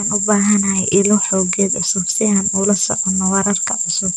Waxaan u baahanahay ilo xogeed cusub si aan ula socono wararka cusub.